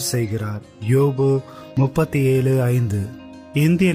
செய்கிறார் யோபு முப்பத்தி ஏழு ஐந்து இந்திய